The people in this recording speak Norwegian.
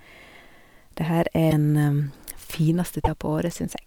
Det her er den fineste tida på året, syns jeg.